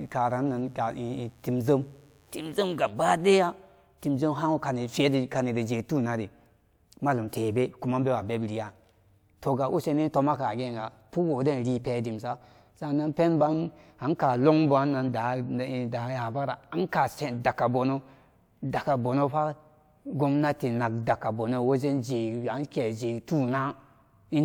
karan timzem timzem gaba daya temze ha kani fiyeda je tunari malum tebe kuma ibawa beb liya tohga woseni ituma a póóg woden lipe dimsa sanam penban akáán lunbanáán dayabara anka anka dakka bono daka bonofáá gomnati nag daka bono wojenje ikeje tuna